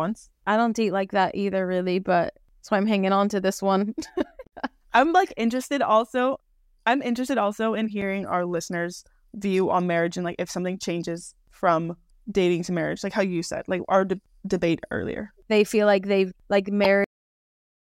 once. I don't date like that either, really, but that's why I'm hanging on to this one. I'm like interested also. I'm interested also in hearing our listeners' view on marriage and like if something changes from dating to marriage, like how you said, like our de- debate earlier they feel like they've like marriage